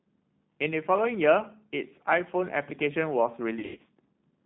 in the following year its iPhone application was released